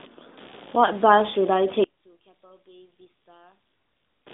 what bus should I take to Keppel Bay Vista